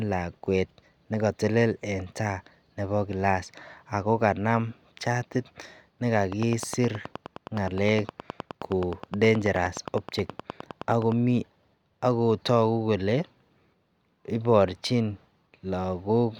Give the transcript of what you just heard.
lakweet negotelel en taa nebo gilaas ago kanam chatit negaggisir koo dangerous objects agotogu kolee iborchin lagook